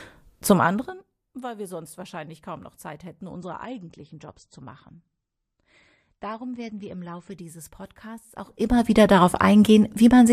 Zum anderen, weil wir sonst wahrscheinlich kaum noch Zeit hätten, unsere eigentlichen Jobs zu machen. Darum werden wir im Laufe dieses Podcasts auch immer wieder darauf eingehen, wie man